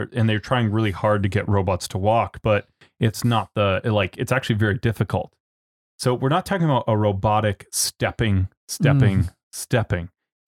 and they're trying really hard to get robots to walk, but it's not the like it's actually very difficult. So we're not talking about a robotic stepping, stepping, mm. stepping.